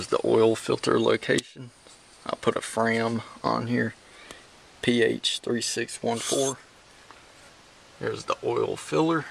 the oil filter location. I put a Fram on here, PH 3614. Here's the oil filler.